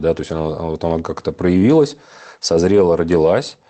да, то есть она, вот она как-то проявилась, созрела, родилась,